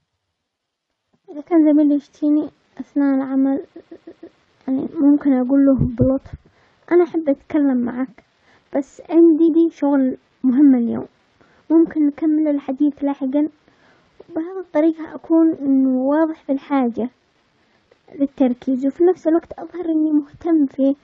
اذا كان زميلي يشتيني اثناء العمل يعني ممكن اقول له بلطف انا احب اتكلم معاك بس عندي شغل مهم اليوم ممكن نكمل الحديث لاحقا، وبهذه الطريقة اكون انه واضح في الحاجة للتركيز وفي نفس الوقت اظهر اني مهتم فيه